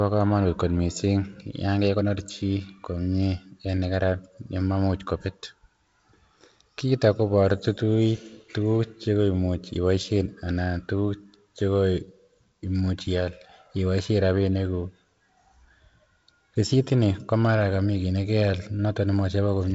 komonuut kot miising yan kegonoor chii komyee en oret nemaimuch kobeet, kiiton koboru tuguk tuguk chegoimuch iboishen anan tuguk chegoimuuch iyaal iboishen rabinik guuk, receipt ini komara komii kiiit negayaal nemara mochobok komyee